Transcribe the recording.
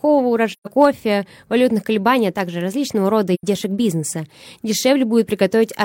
плохого урожая кофе, валютных колебаний, а также различного рода издержек бизнеса. Дешевле будет приготовить